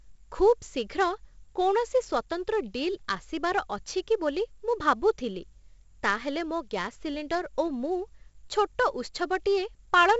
ଖୁବ୍ ଶୀଘ୍ର କୌଣସି ସ୍ୱତନ୍ତ୍ର ଡିଲ୍ ଆସିବାର ଅଛିକି ବୋଲି ମୁଁ ଭାବୁଥିଲି। ତା'ହେଲେ, ମୋ ଗ୍ୟାସ ସିଲିଣ୍ଡର୍ ଓ ମୁଁ ଛୋଟ ଉତ୍ସବଟିଏ ପାଳନ